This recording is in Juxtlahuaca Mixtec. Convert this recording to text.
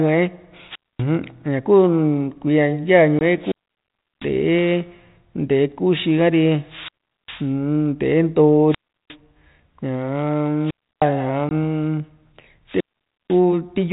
ñu´e uju ña ku kui´i ña yaa ñu´e nte´e nte´e kuxi ka ri uu-m nte´e ntoo ñaa-m ña-m ti